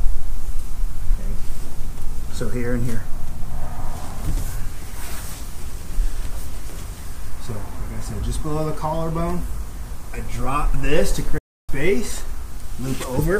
Okay. So here and here. So like I said, just below the collarbone, I drop this to create space loop over,